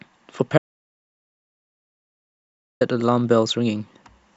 for parents set the alarm bells ringing